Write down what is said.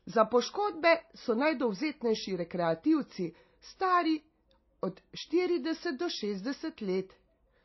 Za poškodbe so najdovzetnejši rekreativci, stari od štirideset do šestdeset let.